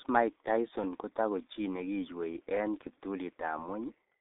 Mike Tyson kotoko 'chi nikiyuei' nea eng ptulit ab ngweny?